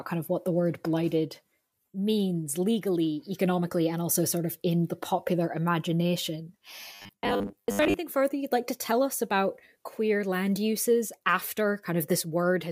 kind of what the word blighted means legally, economically, and also sort of in the popular imagination. Um, is there anything further you'd like to tell us about queer land uses after kind of this word